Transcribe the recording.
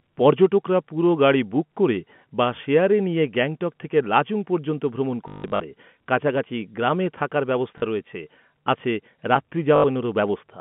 পর্যটকরা পুরো গাড়ি বুক ক’রে বা শেয়ারে নিয়ে গ্যাংটক থেকে লাচুং পর্যন্ত ভ্রমণ করতে পারে। কাছাকাছি গ্রামে থাকার ব্যবস্থা রয়েছে। আছে রাত্রিযাপনের ব্যবস্থাও।